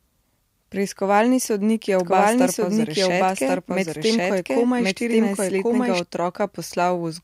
Preiskovalni sodnik je oba strpal za rešetke, medtem ko je komaj štirinajstletnega otroka poslal v